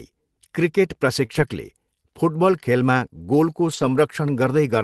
cricket प्रशिक्षकले football खेलमा गोलको संरक्षण गर्दैगर्दा